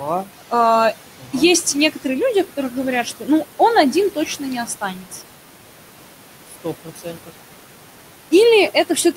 Да. Э, да. Есть некоторые люди, о которых говорят, что ну он один точно не останется. Сто процентов. Или это все-таки